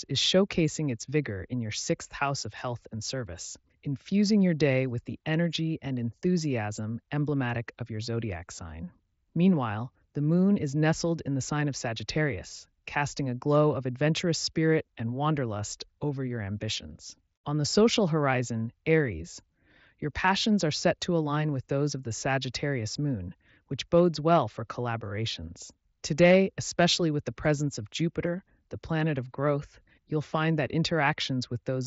is showcasing its vigor in your sixth house of health and service, infusing your day with the energy and enthusiasm emblematic of your zodiac sign. Meanwhile, the moon is nestled in the sign of Sagittarius, casting a glow of adventurous spirit and wanderlust over your ambitions. On the social horizon, Aries, your passions are set to align with those of the Sagittarius moon, which bodes well for collaborations. Today, especially with the presence of Jupiter, the planet of growth, you'll find that interactions with those